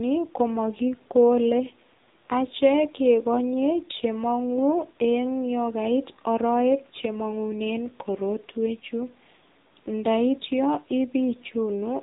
komakikole. Achek kekonye che mongu en yo kait arowek che mangune korotwechu. Ndaityo ipichunu